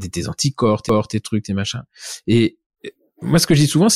tes anticorps, tes trucs, tes machins. Et moi, ce que je dis souvent, c'est